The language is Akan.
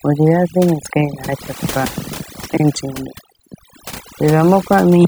Wɔdze wiase mu sika nyinaa kyɛ me koraa a saintsir nye dɛ beebi a mɔkɔ a minnyim